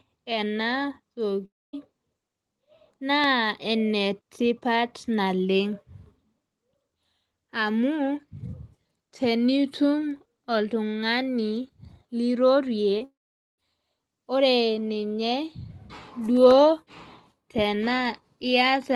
ena toki naa ene tipat naleng. amu tenitum oltungani lirorie. ore ninye duoo tenaa iyata